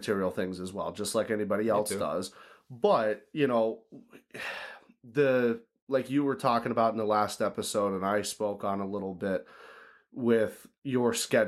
material things as well just like anybody else does but you know the like you were talking about in the last episode and I spoke on a little bit with your